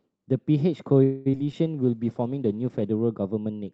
the P H coalition will be forming the new federal government